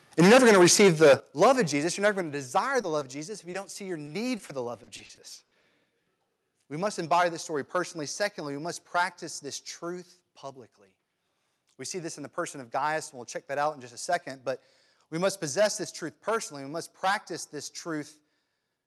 And you're never going to receive the love of Jesus, you're never going to desire the love of Jesus if you don't see your need for the love of Jesus. We must embody this story personally. Secondly, we must practice this truth publicly. We see this in the person of Gaius, and we'll check that out in just a second, but we must possess this truth personally. We must practice this truth